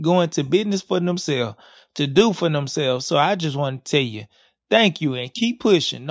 go into business for themselves, to do for themselves. So I just want to tell you thank you and keep pushing.